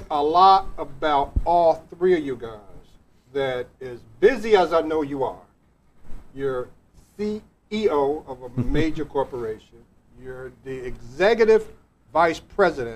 a lot about all three of you guys that as busy as I know you are, you're CEO of a major corporation, you're the executive vice president,